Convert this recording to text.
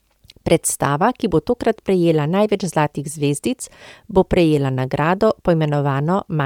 Predstava, ki bo tokrat prejela največ zlatih zvezdic, bo prejela nagrado, poimenovano